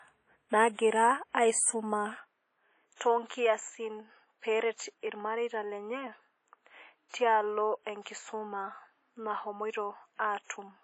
naagira aisuma toonkiasin peeret irmareita lenye tialo enkisuma nahomoito aatum